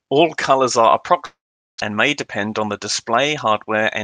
All colors are approximate and may depend on the display hardware